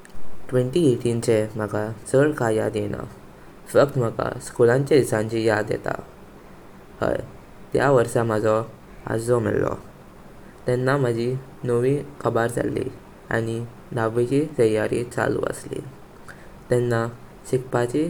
दोन हजार अठरा चे मला चड काई याड येइना। फक्त मला स्कूलाची दीसांची याड येता। हाय, त्या वर्ष माज़ो आजो मेलो। तेन्ना माझी नवी कब्र झाली आणि धावेची तयारी चाळू असली। तेन्ना शिकपाची